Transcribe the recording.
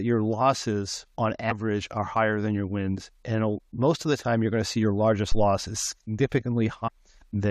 your losses on average are higher than your wins. And most of the time, you're going to see your largest loss is significantly higher than